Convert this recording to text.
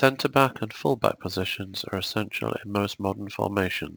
centre-back and full-back positions are essential in most modern formations.